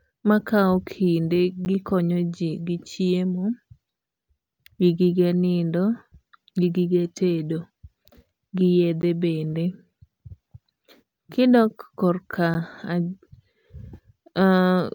makaw kinde gikonyo ji gi chiemo, gi gige nindo, gi gige tedo, gi yedhe bende. Kidok kor ka